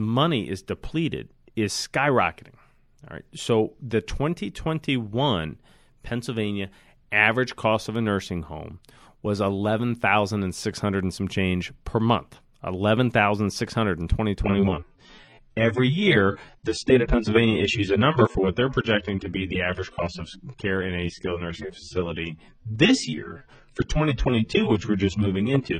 money is depleted is skyrocketing. All right. So the 2021 Pennsylvania average cost of a nursing home was 11,600 and some change per month. 11,600 in 2021. Every year, the state of Pennsylvania issues a number for what they're projecting to be the average cost of care in a skilled nursing facility this year for 2022, which we're just moving into.